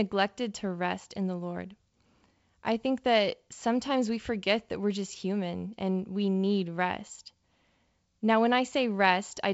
neglected to rest in the Lord. I think that sometimes we forget that we're just human and we need rest. Now, when I say rest, I